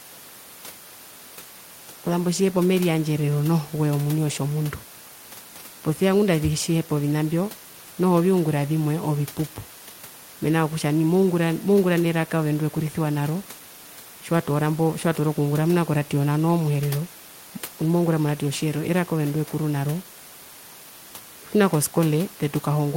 okuzambo tjihepa omeriyandjerero noho wee omuni otjomundu posia ngunda tjihepa ovina mbyo noho viungura vimwe ovipupu, mena rokutja nai moungura neraka ove nduwekurisiwa naro tjiwatoora tjiwatoora nangae kungura koradio nao nu ove omuhereronu moungura moradio yotjiherero eraka obve ndiwekuru naro tjina koskole ete tukahongwa